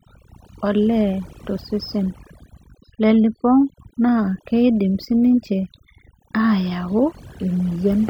olee tosesen lelipong' naa keidim sii ninche aayau emoyian.